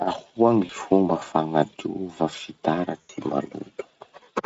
Ahoa gny fomba fagnadiova fitaratsy maloto?